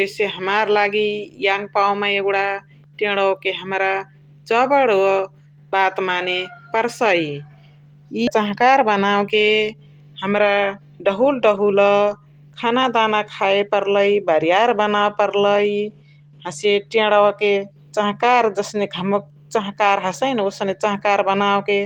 उहेसे हमरा लागि यङ्पावा मा यागुडा टेणवा हमरा जबड बात माने परसै । चहकार बनाउ के हमरा दहुल दहुल खाना दाना खाय पर्लइ बरियार बनवे पर्लइ हसे टेणवा के चहकार जसने घमवाक चहकार हसए न ओसने चहकार बनाउ के